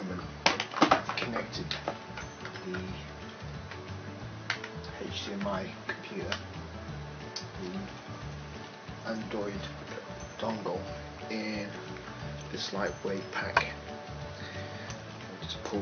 moment I've connected the HDMI computer, the Android dongle in this lightweight pack